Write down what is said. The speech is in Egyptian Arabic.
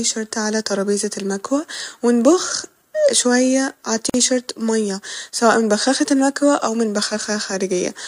التيشرت على ترابيزة المكوة ونبخ شوية ع التيشرت شوية مية ، سواء ببخاخة المكوة او من بخاخة خارجية